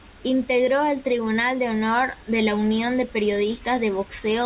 Integró el tribunal de honor de la Unión de Periodistas de Boxeo